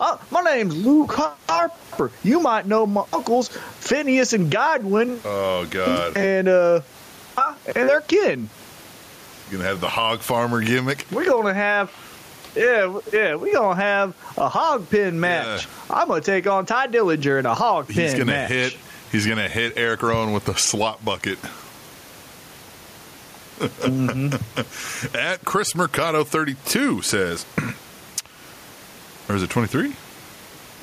Uh, my name's Luke Harper. You might know my uncles Phineas and Godwinn. Oh God. And uh, and their kin. You're gonna have the hog farmer gimmick. We're gonna have yeah, yeah, we gonna have a hog pin match. Yeah. I'm gonna take on Ty Dillinger in a hog pin. He's gonna match. hit. He's gonna hit Eric Rowan with the slot bucket. Mm-hmm. At Chris Mercado 32 says, or is it 23?